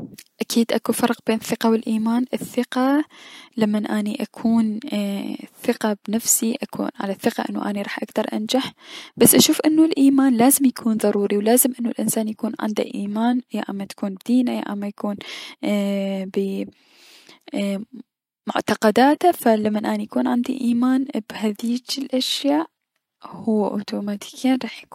اكيد اكو فرق بين الثقة و الأيمان، الثقة لمن اني اكون على ثقة بنفسي و اكون على ثقة انو اني راح اكدر انجح ، بس اشوف انو الأيمان لازم انو يكون ضروري و لازم انو الشخص يكون عنده ايمان يا اما تكون بدينه يا اما تكون ب ايي- معتقداته فلمن اني يكون عندي ايمان بذيج الأشياء هو اوتوماتيكيا حيكون